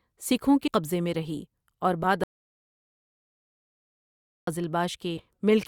سکھوں کے قبضہ میں رہی اور بعد قزلباش کے